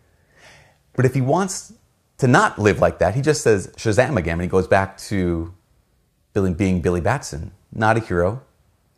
But if he wants to not live like that, he just says Shazam again and he goes back to Billy, being Billy Batson. Not a hero,